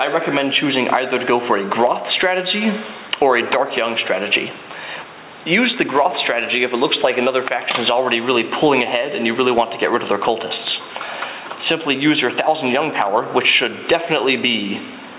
I recommend choosing either to go for a Ghroth strategy or a Dark Young strategy use the Ghroth strategy if it looks like another faction is already really pulling ahead and you really want to get rid of their cultists. Simply use your Thousand Young power, which should definitely be